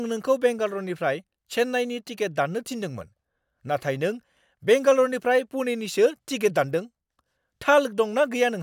नोंखौ बेंगाल'रनिफ्राय चेन्नाईनि टिकेट दान्नो थिन्दोंमोन, नाथाय नों बेंगाल'रनिफ्राय पुणेनिसो टिकेट दानदों। थाल दं ना गैया